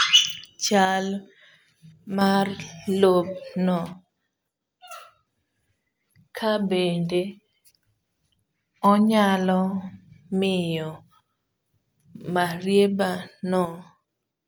chal mar lob no ka bende onyalo miyo marieba no